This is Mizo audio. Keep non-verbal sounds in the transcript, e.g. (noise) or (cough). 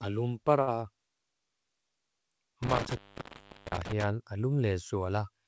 (hesitation) alum para. (hesitation) hian alumlesuwa la.